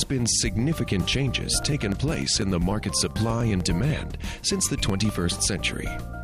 been significant changes taken place in the market supply and demand since the 21st century.